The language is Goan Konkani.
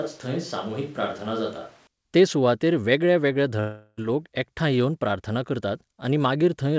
थंय सामुहीक प्रार्थना जाता, ते सुवातेर वेगळ्यावेगळ्या लोक एकठांय येवन प्रार्थना करतात आनी मागीर थंय